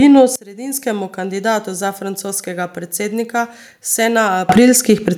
sredinskemu kandidatu za francoskega predsednika, se na aprilskih